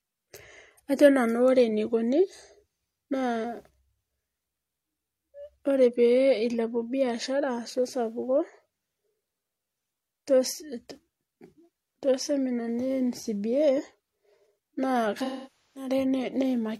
Ajo nanu ore enikoni ,ore pee eilepu biashara ashu esapuk tooseminani ee NCBA ,naa enare ake neimakini